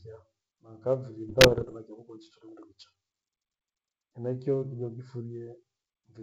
ikea na kyavunjithaa nerera kanahikohuko nichichorundu mchaa. Henaicho kindo nikifuria mifiri